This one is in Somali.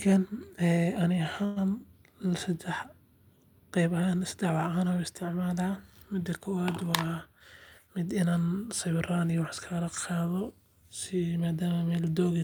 ani ahaan sedex wax ahaan ayaan u isticmaalna mida kowaad waa inaan sawiir iskaaga qaado mida lawaad